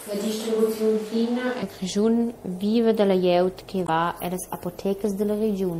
La distribuziun fina el Grischun viva dalla glieud che va ellas apotecas dalla regiun.